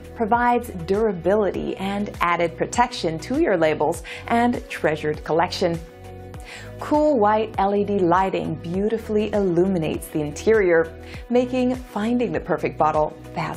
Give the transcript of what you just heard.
provides durability and added protection to your labels and treasured collection. Cool white LED lighting beautifully illuminates the interior, making finding the perfect bottle fast